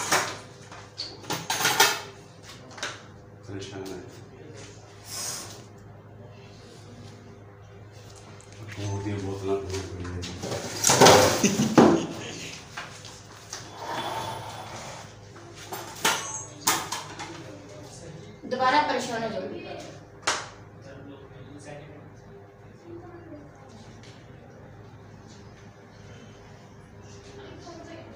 बोतल दोबारा परेशान हो जाऊंगी